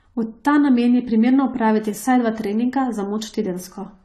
V ta namen je primerno opraviti vsaj dva treninga za moč tedensko.